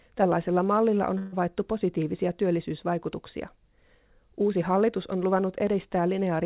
tällaisella mallilla on havaittu positiivisia työllisyysvaikutuksia. Uusi hallitus on luvannut edistää lineaarimallin